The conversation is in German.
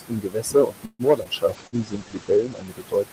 in Gewässer- und Moorlandschaften sind Libellen eine bedeutende